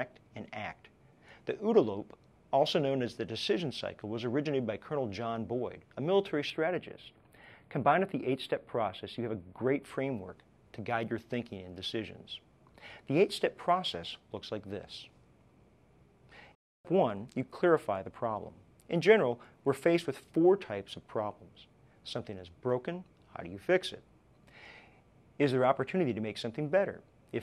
and Act. The OODA loop, also known as the decision cycle, was originated by Colonel John Boyd, a military strategist. Combined with the eight-step process, you have a great framework to guide your thinking and decisions. The eight-step process looks like this. one, you clarify the problem. In general, we're faced with four types of problems. Something is broken, how do you fix it? Is there opportunity to make something better? If